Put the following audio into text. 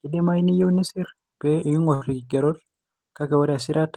Keidimayu niyieu nisir pee iing'or irkigerot, kake ore esirata